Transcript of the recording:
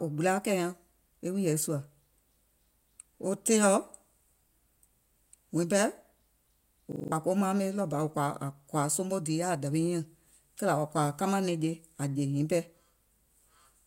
wò gbile aŋ kɛ̀ì nyaŋ e wùìyèɛ sùà, wo teìɔ wuŋ pɛɛ, wò kɔ̀à ko maame, ɗɔɔ bà wò kɔ̀à àŋ kɔ̀à àŋ somo dìì yaà dàwi nyiŋ nyàŋ, kìlà àŋ kɔ̀à kamàŋ nɛ̀ŋje àŋ jè nyiŋ pɛɛ